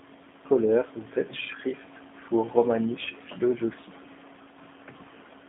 Kœhler (_Zeitschrift für romanische Philologie_, t.